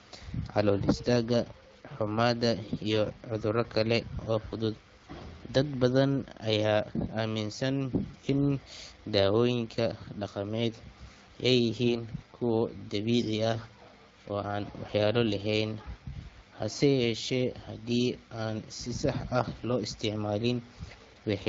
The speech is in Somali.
calool istaagga, xummada iyo cudurro kale oo fudud. Dad badan ayaa aaminsan in daawooyinka dhaqameed ay yihiin kuwo dabiici ah oo aan waxyeello lahayn, hase yeeshee, haddii aan si sax ah loo isticmaalin